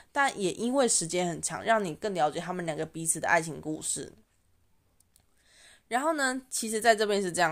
但也因为时间很长，让你更了解他们两个彼此的爱情故事。然后呢，其实在这边是这样